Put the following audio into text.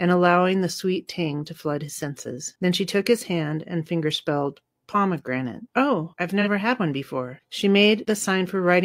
and allowing the sweet tang to flood his senses. Then she took his hand and finger spelled pomegranate. Oh, I've never had one before. She made the sign for writing